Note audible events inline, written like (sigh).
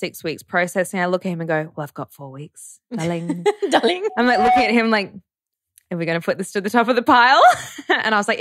six weeks processing. I look at him and go, well, I've got four weeks. (laughs) Darling. Darling. I'm like looking at him like, are we going to put this to the top of the pile? (laughs) and I was like,